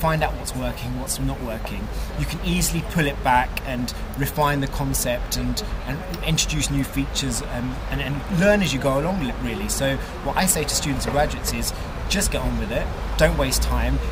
find out what's working, what's not working. You can easily pull it back and refine the concept and, and introduce new features and, um, and, and learn as you go along, really. So, what I say to students and graduates is just get on with it. Don't waste time.